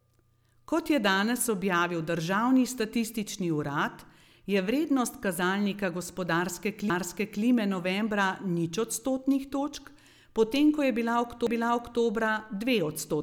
Kot je danes objavil državni statistični urad, je vrednost kazalnika gospodarske klime novembra nič odstotnih točk, potem ko je bila oktobra dve odstotni